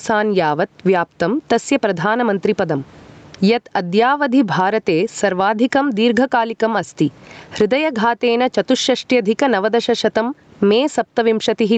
दिवसान् यावत् व्याप्तं तस्य प्रधानमन्त्रिपदं, यत् अद्यावधि भारते सर्वाधिकं दीर्घकालिकम् अस्ति, हृदयघातेन चतुःषष्ट्यधिक नवदशशतं मे सप्तविंशतिः